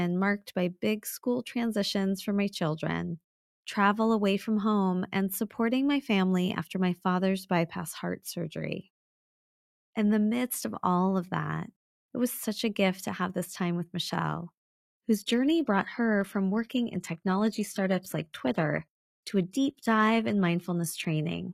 marked by big school transitions for my children, travel away from home, and supporting my family after my father's bypass heart surgery. In the midst of all of that, it was such a gift to have this time with Michelle, whose journey brought her from working in technology startups like Twitter to a deep dive in mindfulness training.